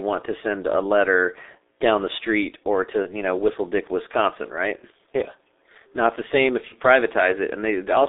want to send a letter down the street or to you know Whistle Dick, Wisconsin, right? Yeah not the same if privatize it. And they